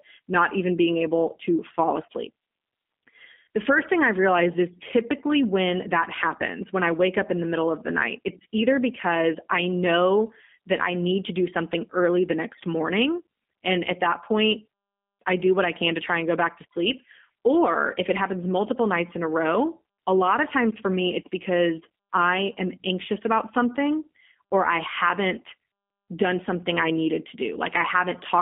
not even being able to fall asleep. The first thing I've realized is typically when that happens, when I wake up in the middle of the night, it's either because I know that I need to do something early the next morning. And at that point, I do what I can to try and go back to sleep. Or if it happens multiple nights in a row, a lot of times for me, it's because I am anxious about something or I haven't done something I needed to do. Like I haven't talked